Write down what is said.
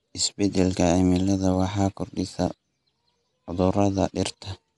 Isbeddelka cimiladu waxay kordhisay cudurrada dhirta.